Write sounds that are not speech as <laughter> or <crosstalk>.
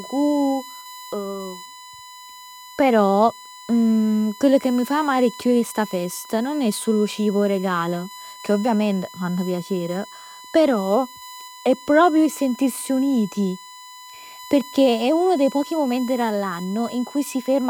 cucù, <hesitation> però <hesitation> chell che m' fa amare chiù sta festa non è sul 'o cibo o 'o regalo. Che ovviament m' fanno piacere. Però è proprio il sentirsi uniti. Pecchè è uno dei pochi momenti all'anno addò s' ferma